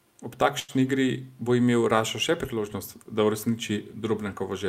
Ob takšni igri bo imel Rašo še priložnost, da uresniči Drobnjakovo